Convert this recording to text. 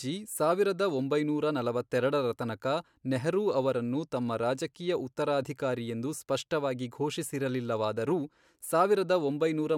ಸಾವಿರದ ಒಂಬೈನೂರ ನಲವತ್ತೆರೆಡರ ತನಕ ನೆಹರೂ ಅವರನ್ನು ತಮ್ಮ ರಾಜಕೀಯ ಉತ್ತರಾಧಿಕಾರಿಯೆಂದು ಸ್ಪಷ್ಟವಾಗಿ ಘೋಷಿಸಿರಲಿಲ್ಲವಾದರೂ, ಸಾವಿರದ ಒಂಬೈನೂರ